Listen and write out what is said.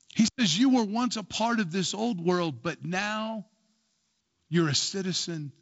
He says, You were once a part of this old world, but now you're a citizen